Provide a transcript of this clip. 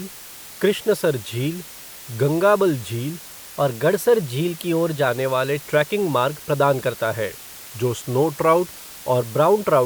कृष्णसर झील, गंगाबल झील और गडसर झील की ओर जाने वाले ट्रेकिंग मार्ग प्रदान करता है, जो स्नो ट्राउट और ब्राउन ट्राउट